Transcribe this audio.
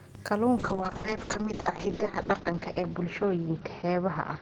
Kalluunku waa qayb ka mid ah hiddaha dhaqanka ee bulshooyinka xeebaha ah.